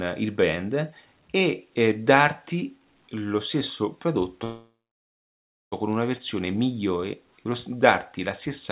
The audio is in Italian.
il brand, e eh, darti lo stesso prodotto con una versione migliore darti la stessa